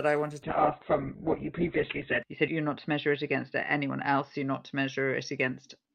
I wanted to ask from what you previously said you said you're not to measure it against anyone else, you're not to measure it against